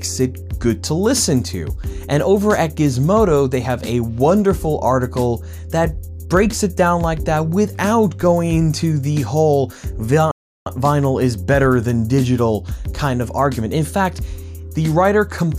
it good to listen to. And over at Gizmodo, they have a wonderful article that breaks it down like that without going into the whole vinyl is better than digital kind of argument. In fact, the writer